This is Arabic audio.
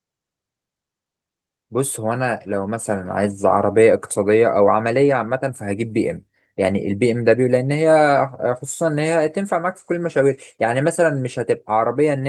بص هو انا لو مثلا عايز عربيه اقتصاديه او عمليه عامه فهجيب بي ام يعني البي ام دبليو لان هي آه، خصوصا ان هي تنفع معاك في كل المشاوير يعني مثلا مش هتبقى عربيه ان